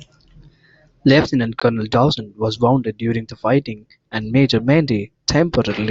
Lieutenant Colonel Dawson was wounded during the fighting and Major Menday temporarily